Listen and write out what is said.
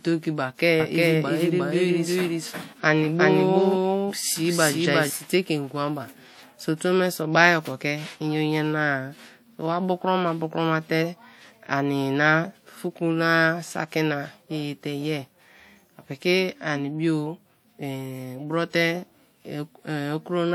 dogi ma ke iriba, iribu, iriso, ani bo siiba, ja si te i ke ngwa ba so tuo me so bai oki ke inyo nyana-a wa bu kroma bu kro ma bu kro ma te ani na fuku na saki na ye ye te ye apiki ani bio bro te okro na